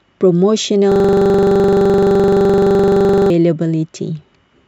promotional availability